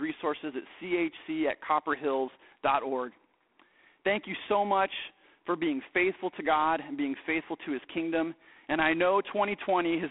resources at chc at copperhills.org. Thank you so much for being faithful to God and being faithful to his kingdom. And I know 2020 has